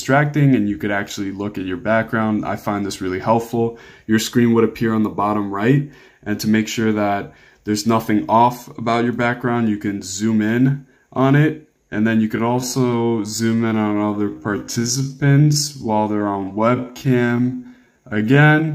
distracting and you could actually look at your background i find this really helpful your screen would appear on the bottom right and to make sure that there's nothing off about your background you can zoom in on it and then you could also zoom in on other participants while they're on webcam again